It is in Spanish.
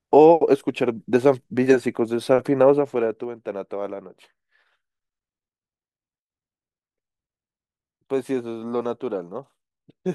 o escuchar desa- villancicos desafinados afuera de tu ventana toda la noche. Pues sí, eso es lo natural, ¿no?